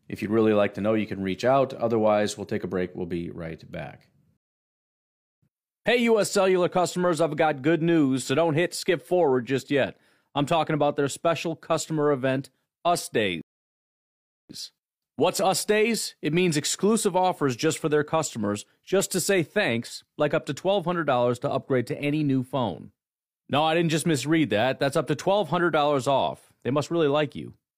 If you'd really like to know, you can reach out. Otherwise, we'll take a break. We'll be right back. Hey, U.S. Cellular customers, I've got good news, so don't hit skip forward just yet. I'm talking about their special customer event, Us Days. What's Us Days? It means exclusive offers just for their customers, just to say thanks, like up to $1,200 to upgrade to any new phone. No, I didn't just misread that. That's up to $1,200 off. They must really like you.